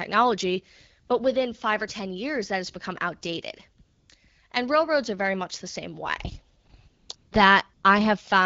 technology, but within five or 10 years, that has become outdated. And railroads are very much the same way that I have